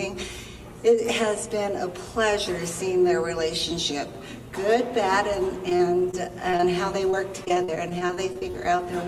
it has been a pleasure seeing their relationship good, bad, and, and, and how they work together and how they figure out their